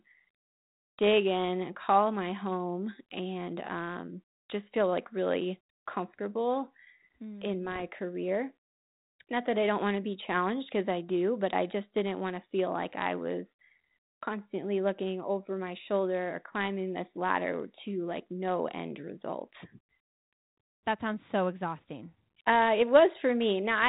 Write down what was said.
dig in, call my home, and um, just feel like really comfortable mm. in my career. Not that I don't want to be challenged because I do, but I just didn't want to feel like I was – constantly looking over my shoulder or climbing this ladder to like no end result. That sounds so exhausting. Uh, it was for me. Now